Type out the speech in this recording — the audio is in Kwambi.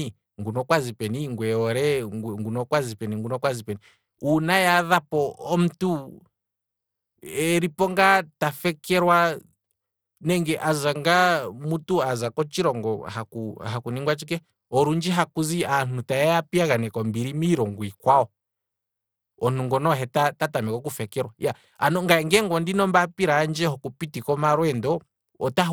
nguno okwazi peni, ngweye ole, nguno okwazi peni, nguno okwazi peni, uuna yaadha po omuntu elipo ngaa ta fekelwa, nenge aza ngaa mutu kotshilongo haku ningwa tshike, olundji haku zi aantuta yeya oku piya ganeka ombili miilongo iikwawo, omuntu ngono ohe ta tameke okufekelwa, iya ano ngaye nge ondina ombaapilahandje hoku pitika omalweendo, otahi